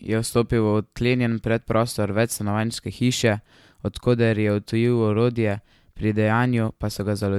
je vstopil v odklenjen predprostor večstanovanjske hiše, od koder je odtujil orodje, pri dejanju pa so ga